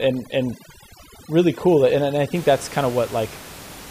and and really cool. And, and I think that's kind of what like